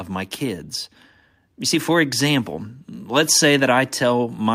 my kids. You see, for example, let's say that I tell my